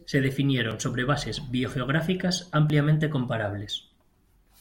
se definieron sobre bases biogeográficas ampliamente comparables.